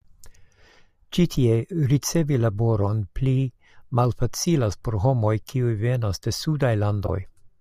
Ĉi tie, ricevi laboron pli malfacilas por homoj, kiuj venas de sudaj landoj.